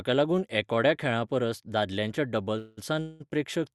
हाका लागून एकोड्या खेळांपरस दादल्यांच्या डबल्सांत प्रेक्षक